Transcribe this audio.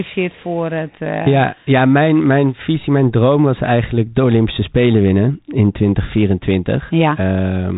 gekwalificeerd voor het. Eh, ja, ja mijn, mijn visie, mijn droom was eigenlijk de Olympische Spelen winnen in 2024. Ja. Ehm,